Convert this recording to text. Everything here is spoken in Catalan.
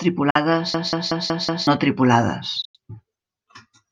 tripulades no tripulades.